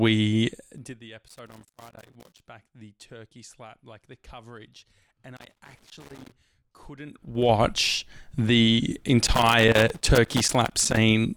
we did the episode on Friday. Watched back the turkey slap, like the coverage, and I actually couldn't watch the entire turkey slap scene,